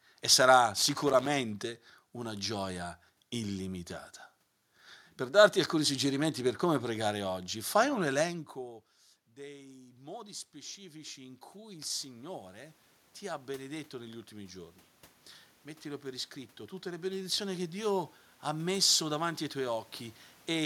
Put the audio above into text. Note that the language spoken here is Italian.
e sarà sicuramente una gioia illimitata. Per darti alcuni suggerimenti per come pregare oggi, fai un elenco dei modi specifici in cui il Signore ti ha benedetto negli ultimi giorni. Mettilo per iscritto, tutte le benedizioni che Dio ha messo davanti ai tuoi occhi e